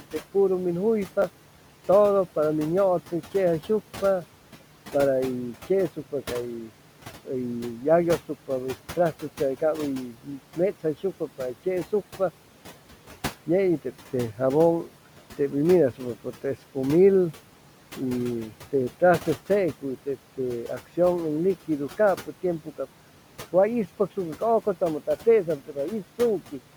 te puru min suypa tudu para que te min llute tsejasucpa para que uy tsejashucpa traste cab uy metsayshucpa para que uy cheshucpa yeit te traste tsecuy teb te axiun en liquidu capu tiempu way istputsucu ca deutsamu tugay tesa teb jay isuqui